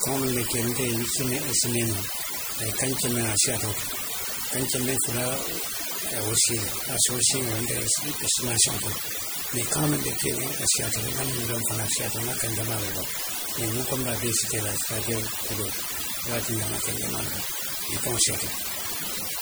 kaŋo miŋ be keeriŋ nte si miŋ esitimee noo, a ye kaŋ keme a siiyaata wo ti le; kaŋ keme fula ooo a ye wo sii le, a se wo sii noo le nte, nte la esitimaasiyoŋo kono. Mee kaŋo miŋ be keeriŋ. A siiyaata le nŋa miŋ loŋ. Nŋa kaŋo miŋ fanaŋ loŋ a siiyaata le. Mee niŋ nko in be a bee sitee la a se taa ke kuu doo ti. Wo le ye a tinna na nŋa kaŋ jamaa loŋ. Mee kaŋo siiyaata le.